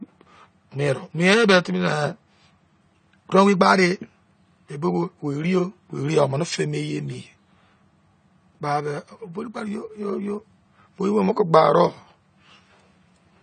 me mein ben timi nee okonowei gba de ebo eriro eri one fe ma ye emi ba le oborri gba ne o yo bo iye bo wo mo ke gba ro